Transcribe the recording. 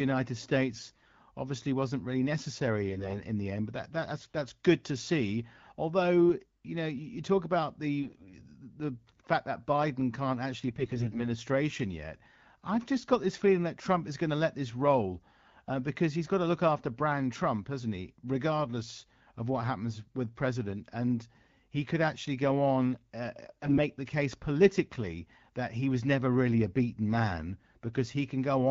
United States obviously wasn't really necessary in the, in the end. But that, that that's that's good to see. Although you know you talk about the the fact that Biden can't actually pick his administration yet. I've just got this feeling that Trump is going to let this roll uh, because he's got to look after brand Trump, hasn't he? Regardless of what happens with president and he could actually go on uh, and make the case politically that he was never really a beaten man because he can go